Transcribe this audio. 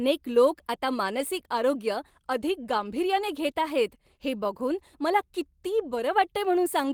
अनेक लोक आता मानसिक आरोग्य अधिक गांभीर्याने घेत आहेत हे बघून मला किती बरं वाटतंय म्हणून सांगू.